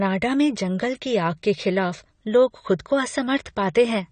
Canada में जंगल की आग के खिलाफ लोग खुद को असमर्थ पाते हैं।